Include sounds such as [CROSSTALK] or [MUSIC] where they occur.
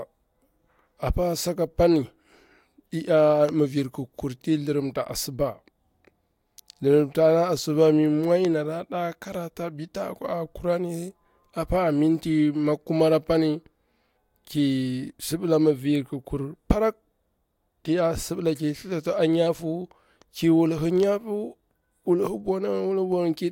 [HESITATION] apa sakapari nyanya mi vir ƙi kiri ti i mwa thlirim ta asuba, thlirimta na asuba mim mwa yona ɗa krata, bita qwari apa a minti meku mari apani, ƙi sibila mi vir ki kuri parak, tin ya sibila nƙi thithata a nyafu, ki wulhi nyafu, wulhi bwana ngini, ki wulhi bwa na ngini, ki